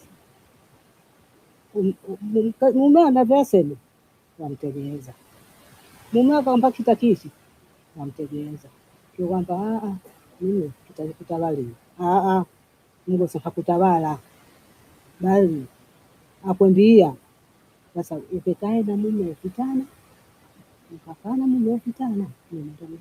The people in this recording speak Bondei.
mmeo anavaaseme wantagieza, mmeo wako mpakitakichi, wantagieza, kiwamba mie kitaki kutawaliwa, mgosi kakutawala, bali akwambia, sasa ukita mume vitana, mkakaa na mme vitana, nimenda mdumu